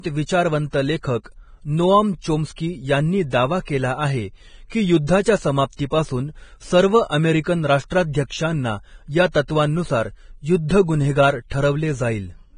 विचारवंत लेखक, Noam Chomsky यांनी दावा केला आहे की युद्धाच्या समाप्तीपासून सर्व अमेरिकन राष्ट्राध्यक्षांना या तत्त्वांनुसार युद्ध गुन्हेगार ठरवले जाईल.